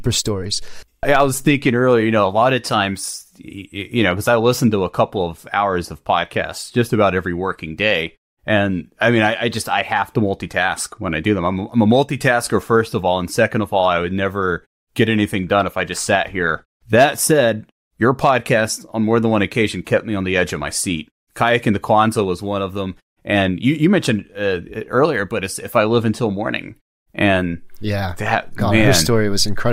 stories. I was thinking earlier, you know, a lot of times, you know, because I listen to a couple of hours of podcasts just about every working day. And I mean, I, I, just, I have to multitask when I do them. I'm, I'm a multitasker, first of all. And second of all, I would never get anything done if I just sat here. That said, your podcast on more than one occasion kept me on the edge of my seat kayaking the Kwanza was one of them. And you, you mentioned uh, earlier, but it's if I live until morning. And yeah, that God, man, her story was incredible.